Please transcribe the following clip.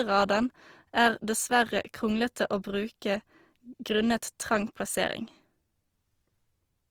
tasteraden er dessverre kronglete å bruke grunnet trang plassering.